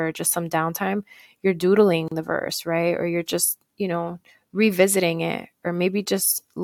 or just some downtime, you're doodling the verse, right? Or you're just, you know, revisiting it or maybe just